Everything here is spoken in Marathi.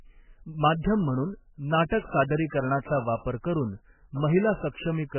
माध्यम म्हणून नाटक सादरीकरणाचा वापर करून महिला सक्षमीकरण